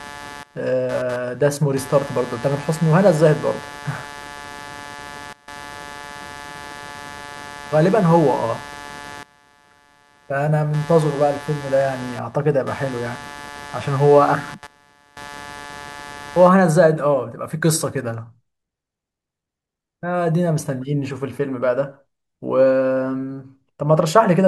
آه، ده اسمه ريستارت برضه لتامر حسني وهنا الزاهد برضه غالبا هو اه فانا منتظر بقى الفيلم ده يعني اعتقد هيبقى حلو يعني عشان هو هو هنا الزاهد اه بتبقى فيه قصة كده آه، ادينا مستنيين نشوف الفيلم بقى ده و طب ما ترشح لي كده